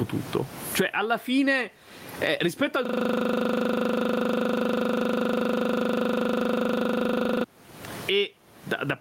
tutto. Cioè, alla fine, eh, rispetto al e da, da